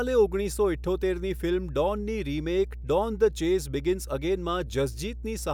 ઓગણીસો ઇઠ્ઠોતેરની ફિલ્મ ડોનની remake, Don the chase begins અગેનમાં જસજિતની